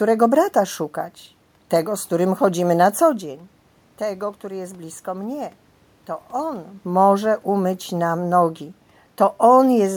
którego brata szukać? Tego, z którym chodzimy na co dzień, tego, który jest blisko mnie. To on może umyć nam nogi. To on jest